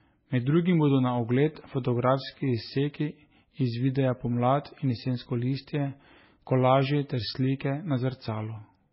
Med drugim bodo na ogled fotografski izseki iz videa Pomlad in jesensko listje, kolaži ter slike na zrcalu.